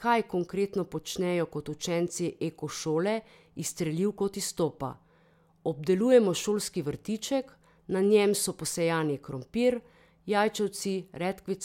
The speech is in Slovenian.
kaj konkretno počnejo kot učenci Ekošole, izstrelil kot iz topa: 'Obdelujemo šolski vrtiček, na njem so posejani krompir, jajčevci, redkvica,